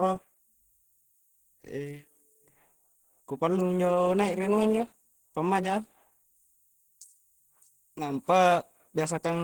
ku pallu minjo naik ri anua injo ri pammaja' a nampa biasa kang